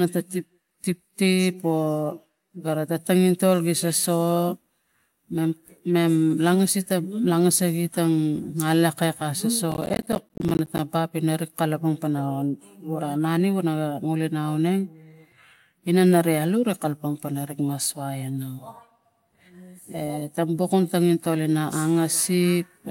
ta tiptip o gara tang tangintol gi soso mem langas sagitang alak kek a soso etok kumana tampaping rik kalapang nari wagara nauneng ina neri alu rik tampana nerik mas ai ano e tam bok tangintol ina angasik